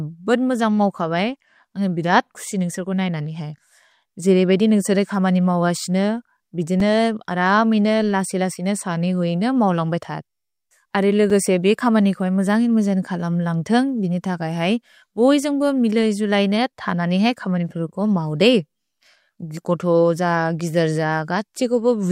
जुबत् मजन्ग् मौ कबए, अन्गन् बिदत् कुसि नन्सर् को नैन ननि है। जेरे बेदि नन्सर खमनि मौ असिन, बिदिन अरमिन लसिलसिन सनि हुइन मौ लन्ग्बैथत्। अरेल गसे बे खमनि कोए मजन्गिन् मजन्ग् खलम् लन्ग्थन्ग् देन थगै है, बो इजन्ग्ब मिल इजु लैन थन ननि है खमनि पोरो कोए मौ दे। दिकोथो ज, गिजर् ज, गत्सि गोब